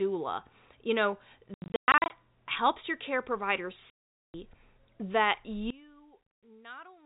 doula, you know, that helps your care provider see that you not only